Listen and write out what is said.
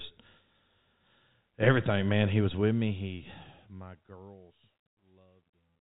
everything, man. He was with me. He, my girls loved him